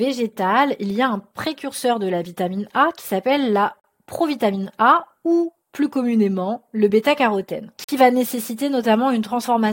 végétal, il y a un précurseur de la vitamine A qui s'appelle la provitamine A ou plus communément le bêta-carotène, qui va nécessiter notamment une transformation